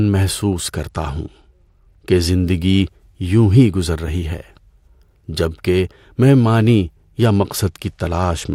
محسوس کرتا ہوں کہ زندگی یونہی گزر رہی ہے جب کہ میں معنی یا مقصد کی تلاش میں